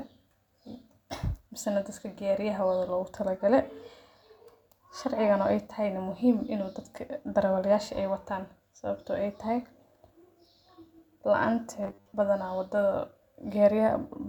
mise dadka gawaarida wado loogu tala galay. Sharcigan oo ay tahay in darawaliinta gawaarida muhiim tahay in ay wataan, sababtoo ah la’aantiis